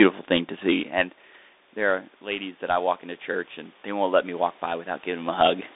beautiful thing to see. And there are ladies that I walk into church and they won't let me walk by without giving them a hug.